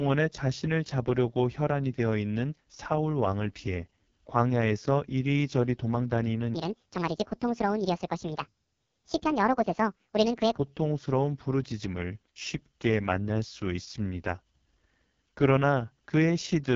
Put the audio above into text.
동원해 자신을 잡으려고 혈안이 되어 있는 사울왕을 피해 광야에서 이리저리 도망다니는 일은 정말이지 고통스러운 일이었을 것입니다. 시편 여러 곳에서 우리는 그의 고통스러운 부르짖음을 쉽게 만날 수 있습니다. 그러나 그의 시들은